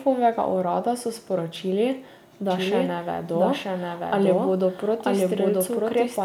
šerifovega urada so sporočili, da še ne vedo, ali bodo proti strelcu ukrepali.